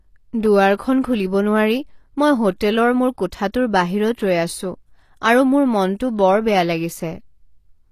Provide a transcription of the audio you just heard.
দুৱাৰখন খুলিব নোৱাৰি মই হোটেলৰ মোৰ কোঠাটোৰ বাহিৰত ৰৈ আছোঁ আৰু মোৰ মনটো বৰ বেয়া লাগিছে।